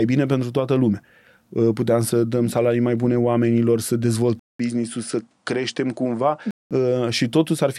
bine pentru toată lumea. Uh, puteam să dăm salarii mai bune oamenilor, să dezvoltăm business-ul, să creștem cumva da. Uh, și totul s-ar fi